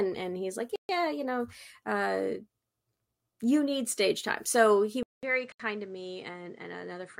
and and he's like yeah you know uh, you need stage time so he was very kind to me and and another